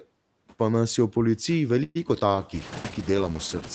pa nas je v policiji veliko takih, ki delamo s srcem.